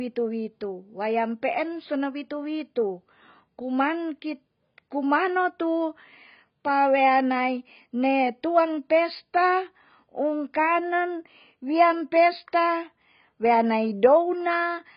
witu witu wayam peen sene witu witu kuman kit kuma no tu pawean nai ne tuang pesta ung kanen wian pesta wea nai douna